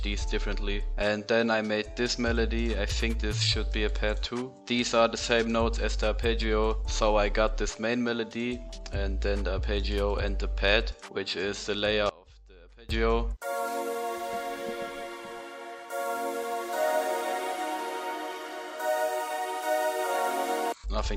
these differently. And then I made this melody, I think this should be a pad too. These are the same notes as the arpeggio, so I got this main melody and then the arpeggio and the pad, which is the layer of the arpeggio. nothing